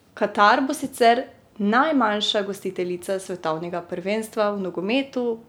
Katar bo sicer najmanjša gostiteljica svetovnega prvenstva v nogometu